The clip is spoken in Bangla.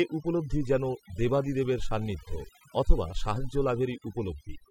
উপলব্ধি যেন দেবাদিদেবের সান্নিধ্য, অথবা, সাহায্য লাভেরই উপলব্ধি